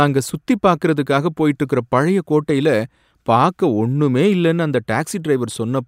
நாங்க சுத்திபாக்கறதுக்காக போயிட்ருக்குற பழைய கோட்டையில பாக்க ஒண்ணுமே இல்லன்னு அந்த டாக்ஸி டிரைவர் சொன்னப்ப